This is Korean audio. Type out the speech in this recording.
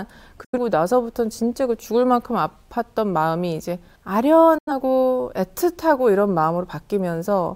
그리고 나서부터는 진짜 그 죽을 만큼 아팠던 마음이 이제 아련하고 애틋하고 이런 마음으로 바뀌면서